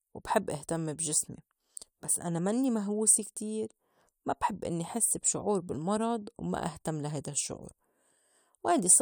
وبحب إهتم بجسمي بس أنا منّي مهوسة كتير. ما بحب إنّي حس بشعور بالمرض وما إهتم لا هيدا الشّعور، وهيدي